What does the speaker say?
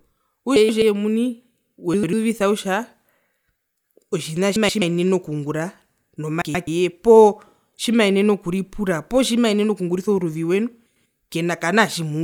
okutja eye omuni werizuvisa kutja otjina tjimaenene okungura nomakeye poo tjimaenene okuripura poo tjimaenene okungurisa ouruviwe kena kanaa tjimuuru